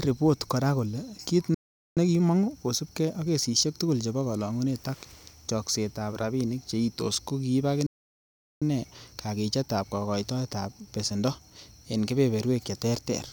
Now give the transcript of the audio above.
ripot kora kole kit nekimongu kosiibge ak kasisiek tugul chebo kolongunet ak choksetab rabinik cheitos ko kiib agine kakichetab kokoitoetab ab besendo en kebeberwek che terter.